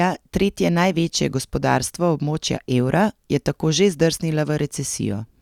tretje največje gospodarstvo območja evra, je tako že zdrsnila v recesijo.